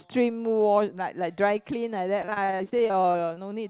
like like dry clean like that lah say your your no need